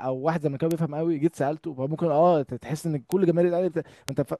او واحد زملكاوي بيفهم قوي جيت سالته فممكن اه ت- تحس ان كل جماهير الاهلي بتا... ما انت ف...